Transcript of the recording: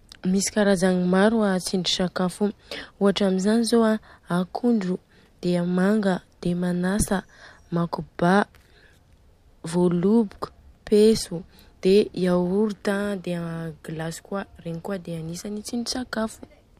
Misy karazagny maro a tsindrin-tsakafo io. Ohatra amizany zô a akondro, de a manga, de a manasa, makoba, vôloboka, peso, de yaourt an de glace kôa. Io an de agnisany tsindrin-tsakafo.